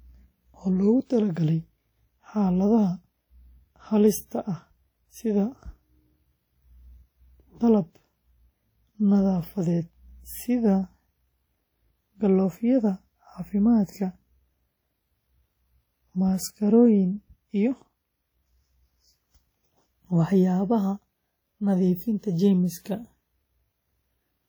oo loogu tala galay xaaladaha halista, qalab nadaafadeed sida galoofyada caafimaadka, maaskarooyin, iyo waxyaabaha nadiifinta jeermiska.